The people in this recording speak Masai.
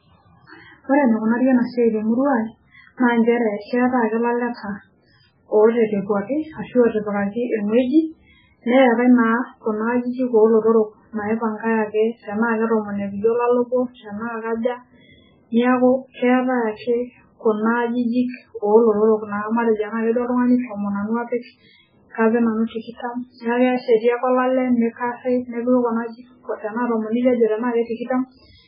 Ore enikunari ena esiai temurua ang naa keetae elaleta otekepuaki neetae naa Kuna ajijik oo lotorok naipangaki tenaa Kee tomon epiki olale obo tenaa kaja naa keeta ake oltung'ani tenaa kejo oltung'ani tomon nanu apik tenaa tikitam neeku kesheti ake olale nikarii